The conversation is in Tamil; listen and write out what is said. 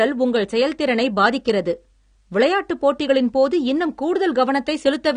உங்கள் செயல் திறனை பாதிக்கிறது. விளையாட்டு போட்டிகளின் போது இன்னும் கூடுதல் கவனத்தை செலுத்த